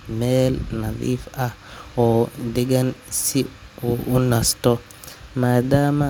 meel nadiif ah oo deggan si uu u nasto, maadaama